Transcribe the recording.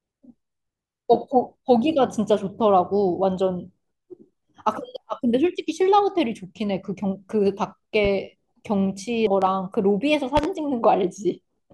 어, 거, 거기가 진짜 좋더라고. 완전 아 근데, 아, 근데 솔직히 신라 호텔이 좋긴 해. 그 경, 그 밖에 경치랑 거랑 그 로비에서 사진 찍는 거 알지?